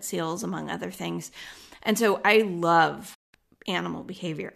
seals, among other things. And so I love animal behavior